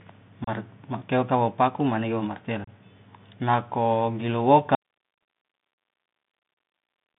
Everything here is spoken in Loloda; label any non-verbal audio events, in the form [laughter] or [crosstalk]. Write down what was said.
[hesitation] keoka wa paku manege wa martel nako gilou oka